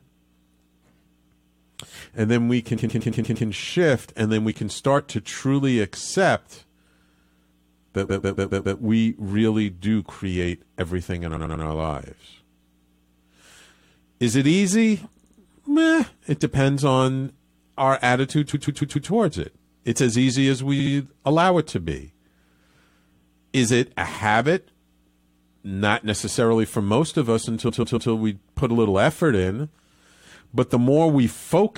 and then we can shift and then we can start to truly accept that we really do create everything in our lives is it easy Meh, it depends on our attitude towards it it's as easy as we allow it to be is it a habit not necessarily for most of us until we put a little effort in but the more we focus